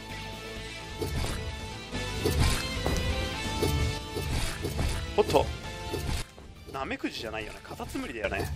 おっとナメクジじゃないよねカタツムリだよね